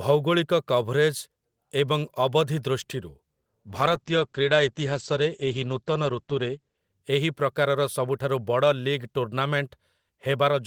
ଭୌଗୋଳିକ କଭରେଜ୍ ଏବଂ ଅବଧି ଦୃଷ୍ଟିରୁ, ଭାରତୀୟ କ୍ରୀଡ଼ା ଇତିହାସରେ ଏହି ନୂତନ ଋତୁରେ ଏହି ପ୍ରକାରର ସବୁଠାରୁ ବଡ଼ ଲିଗ୍ ଟୁର୍ନାମେଣ୍ଟ ହେବାର